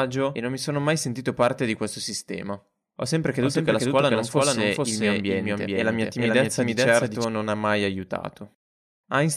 agio e non mi sono mai sentito parte di questo sistema. Ho sempre creduto che la scuola non fosse il mio ambiente e la mia timidezza di certo non ha mai aiutato.